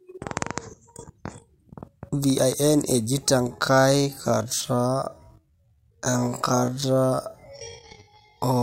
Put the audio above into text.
VIN eji tenkae kata enkata